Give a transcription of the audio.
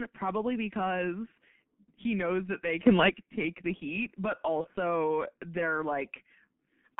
probably because he knows that they can like take the heat, but also they're like